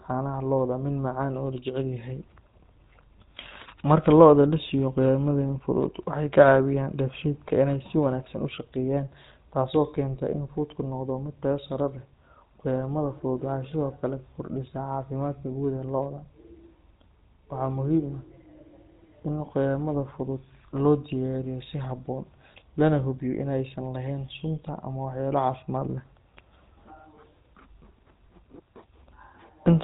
caanaha lo'da mid macaan oo la jecel yahay. Marka lo'da la siiyo qoyamadan fudud, waxay ka caawiyaan dheefshiidka inay si wanaagsan u shaqeeyaan, taasoo keenta in fudku noqdo mid tayo sare leh. Qoyamada fudud waxay sidoo kale ka hortagaan cudurrada caloosha iyo kuwa kale ee saameeya fudka, taas oo kordhisa caafimaadka guud ee lo'da. Waxaa muhiim ah in qoyamada fudud loo diyaariyo si habboon, lana hubiyo in aysan lahayn sunta ama waxyeello caafimaad leh. Inta